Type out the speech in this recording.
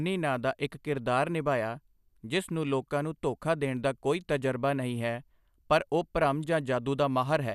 ਨਾਂ ਦਾ ਇੱਕ ਕਿਰਦਾਰ ਨਿਭਾਇਆ, ਜਿਸ ਨੂੰ ਲੋਕਾਂ ਨੂੰ ਧੋਖਾ ਦੇਣ ਦਾ ਕੋਈ ਤਜਰਬਾ ਨਹੀਂ ਹੈ, ਪਰ ਉਹ ਭਰਮ ਜਾਂ ਜਾਦੂ ਦਾ ਮਾਹਰ